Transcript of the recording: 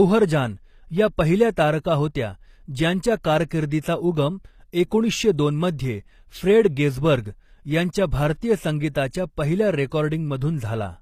गौहर जान या पहिल्या तारका होत्या, ज्यांच्या कारकिर्दीचा उगम एकोणीसशे दोन मध्ये फ्रेड गेझबर्ग यांच्या भारतीय संगीताच्या पहिल्या रेकॉर्डिंगमधून झाला.